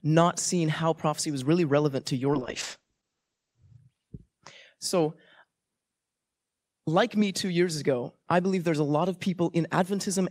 not seen how prophecy was really relevant to your life? So like me two years ago, I believe there's a lot of people in Adventism